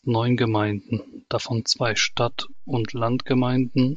neun Gemeinden, davon zwei Stadt-und-Land-Gemeinden